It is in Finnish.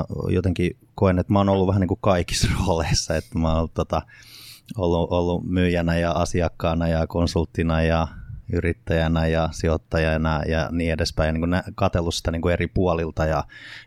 jotenkin koen, että mä oon ollut vähän niin kuin kaikissa rooleissa, että mä oon tota, ollut, ollut myyjänä ja asiakkaana ja konsulttina ja yrittäjänä ja sijoittajana ja niin edespäin, ja niin kuin katsellut sitä niin kuin eri puolilta ja,